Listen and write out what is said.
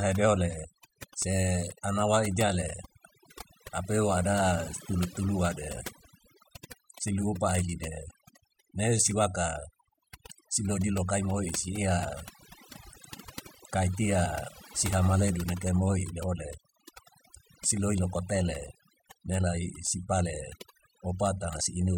hede ole se ana wai ida le apu ada tulu tulu ade si lu upai li de ne siwaka silodi lokai mo oi si ia kai tia si hama la edu neke moi le ole si loi loko tele nelai si pale opata nasi unulu